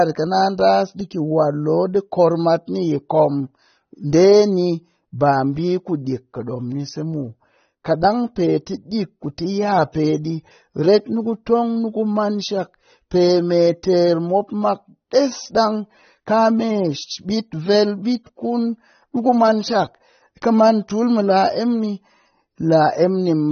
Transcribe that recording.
kɨ na ɗas ɗiki war loo ɗi kor matni kom ɗeni ba ɓii ku ɗik kɨ ɗom ni se muw kaɗang pe tɨ ɗik ku ti yape ɗi ret ni ku tong ku manshak peme ter mop mak ɗes ɗang kame ɓit vel ɓit kun ɓe ku manshak kɨ man tul mɨ la emmni laemmni